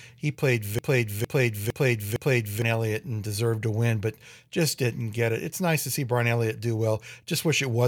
He played very Elliott and deserved to win, but just didn't get it. It's nice to see Brian Elliott do well. Just wish it